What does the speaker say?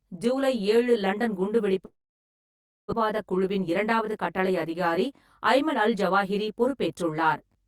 ஜூலை ஏழு லண்டன் குண்டுவெடிப்புக்கு பயங்கரவாதக் குழுவின் இரண்டாவது கட்டளை அதிகாரி அய்மன் அல்-ஜவாஹிரி பொறுப்பேற்றுள்ளார்